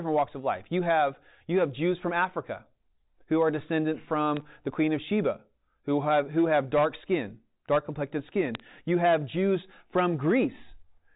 different walks of life. You have, you have Jews from Africa who are descendant from the Queen of Sheba, who have, who have dark skin, dark complected skin. You have Jews from Greece,